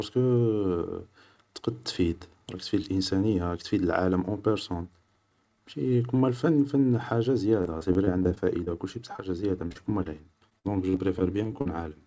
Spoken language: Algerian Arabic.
بارسكو تقد تفيد, راك تفيد الإنسانية, راك تفيد العالم اون بارسون, ماشي كيما الفن, الفن حاجة زيادة سي فري عنده فائدة و كلشي بصح حاجة زيادة ماشي كيما العلم, دونك جو بريفار بيان نكون عالم